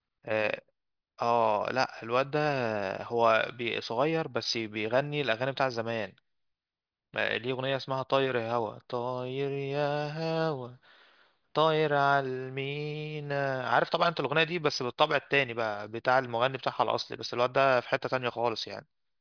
اه آه، لا الواد ده هو بي- صغير بس بيغني الأغاني بتاع زمان آه، ليه أغنية اسمها طاير يا هوا طاير يا هوا طاير على المينا عارف طبعا انت الأغنية دي بس بالطبع التاني بقى بتاع المغني بتاعها الأصلي بس الواد ده في حتة تانية خالص يعني